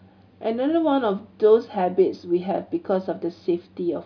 another one of those habits we have because of the safety of